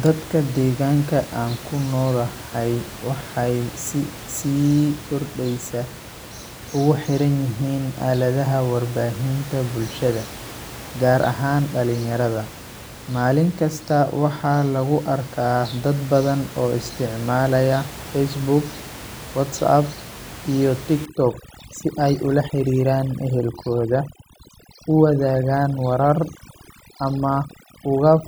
Dadka deganka aan kunolahay waxay si kordeysa ogu rixanyihin aladaha warbahinta bulshada gar ahan dalinyarada, malin kista waxa lagu arka dad badhan oo istacmalayah facebook, whatzapp, tiktok sii ay ulaxiran ehelkodha uwadhagan warar ama